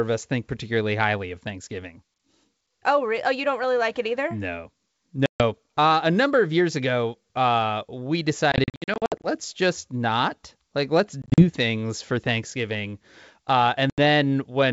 of us think particularly highly of Thanksgiving. Oh, re- oh, you don't really like it either? No, no. Uh, a number of years ago, uh, we decided, you know what? Let's just not like let's do things for Thanksgiving. Uh, and then when